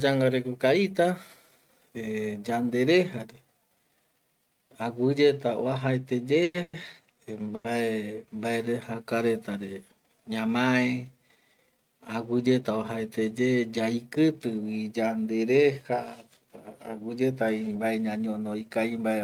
yayangareko kavita "he" yande rejare, aguiyeta oajaete ye mbaerejaka retare ñamae, aguiyeta oajaeteye yaikitivi yandereja, aguiyetavi mbae ñañono mbae ikavimbaeva